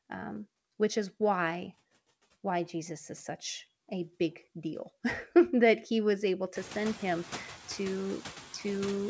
um, which is why why Jesus is such a big deal that He was able to send Him to to